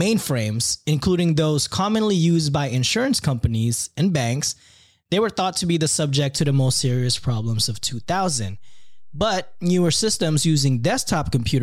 mainframes, including those commonly used by insurance companies and banks. They were thought to be the subject to the most serious problems of 2000. But newer systems using desktop computer